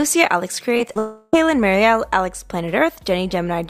Lucia, Alex Creates, Kaylin, Marielle, Alex Planet Earth, Jenny, Gemini,